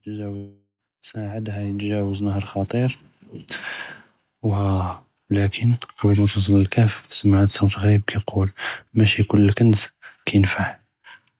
סאעדהא לתג'אווז נهر חְטִיר, ולאכן קבל מא תוסל אלכּהף סמעת סות ע'ריב כיגול: מאשי כל כנז כי ינפַע,